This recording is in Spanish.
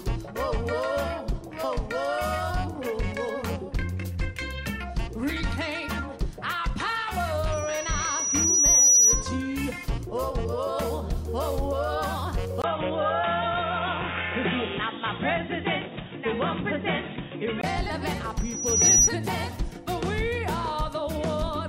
Irrelevant, our people discontent, but we are the water.